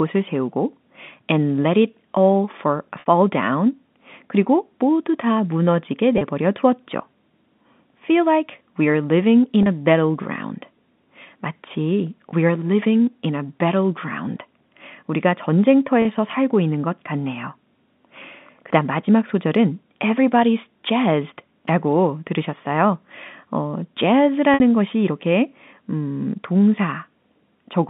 이곳을 세우고, and let it all for, fall down. 그리고 모두 다 무너지게 내버려 두었죠. Feel like we are living in a battleground. 마치 we are living in a battleground. 우리가 전쟁터에서 살고 있는 것 같네요. 그 다음 마지막 소절은 everybody's jazzed 라고 들으셨어요. 어, jazz라는 것이 이렇게, 음, 동사,